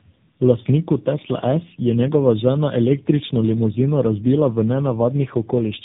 Lastniku tesle S je njegova žena električno limuzino razbila v nenavadnih okoliščinah.